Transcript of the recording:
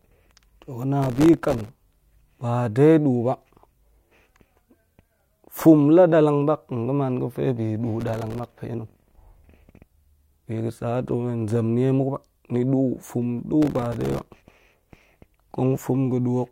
To ga̱ na ni kan, ba dai ɗu ba, fum la dalang ba tong ga̱ man pa̱ bi ɗu da̱lang bak ne na̱, bi ga̱ sa to her zem nei muk ba. ni ɗu fum ɗu ba dai ba. Kng fum ga̱ ɗu hok